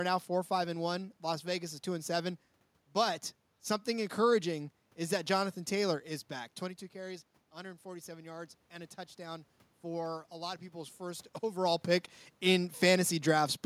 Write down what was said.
now four, five, and one. Las Vegas is two and seven. But something encouraging is that Jonathan Taylor is back. 22 carries, 147 yards, and a touchdown for a lot of people's first overall pick in fantasy drafts.